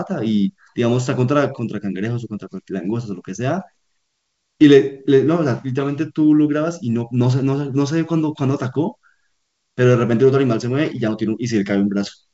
mata. Y digamos, está contra, contra cangrejos o contra langostas o lo que sea. Y le, le- no, o sea, literalmente tú lo grabas y no, no sé, no sé, no sé cuándo, cuándo atacó, pero de repente el otro animal se mueve y ya no tiene un- y se le cae un brazo.